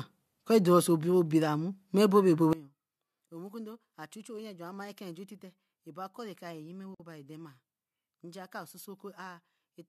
kori o deri so bae obiramu mai bo bae bo yoo. Owekundo, a chu a oou ye teye obari dema njaka soso are